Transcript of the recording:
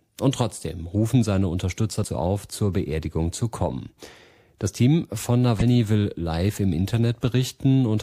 Und trotzdem rufen seine Unterstützer dazu auf, zur Beerdigung zu kommen. Das Team von Nawalny will live im Internet berichten und